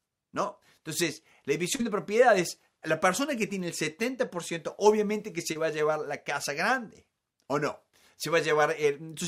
¿no? Entonces, la división de propiedades la persona que tiene el 70% obviamente que se va a llevar la casa grande, ¿o no? Se va a llevar... El, entonces,